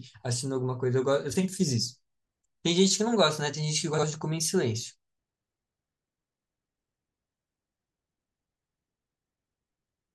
assistindo alguma coisa, eu, go- eu sempre fiz isso. Tem gente que não gosta, né? Tem gente que gosta de comer em silêncio.